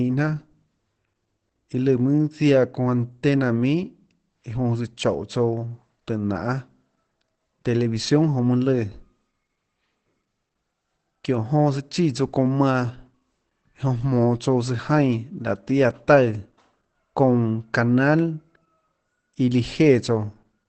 minhå jnanà iã lùã mønâ ziaã çounã antena iã jonã tsøå choúhå tsouã tùå nanê televisión jonã mønâ lùã çióhå jonã tsøã chíã tsouã çounã manã jonã jmonå tsouã tsøå jaínã laå tøê iâ çaã taùã çounã canal iã líã jéã tsouã